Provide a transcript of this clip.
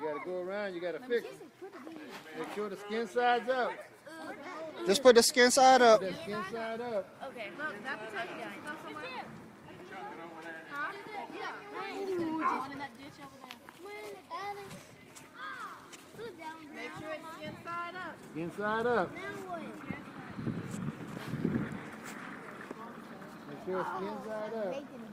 got to go around. You got to fix it. Make sure the skin side's up. Just put the skin side up. Put the skin side up. Okay. Look, that potato guy. Huh? Yeah. Ooh, just on in that ditch over there. Make sure it's inside up. Inside up. Make sure it's oh, inside up. There